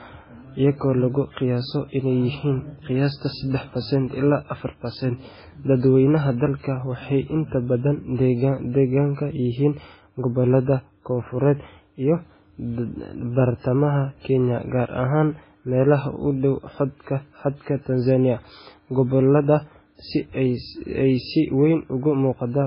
iyagoo lagu qiyaaso inay yihiin qiyaastii 3% ilaa 4% dadweynaha dalka. Waxay inta badan deggan yihiin gobollada koonfureed iyo bartamaha Kenya, gaar ahaan meelaha u dhow xadka Tanzania. Gobollada ay si weyn uga muuqdaan